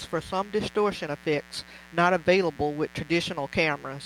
for some distortion effects not available with traditional cameras.